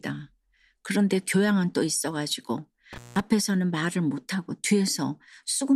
그런데 교양은 또 있어가지고 앞에서는 말을 못하고 뒤에서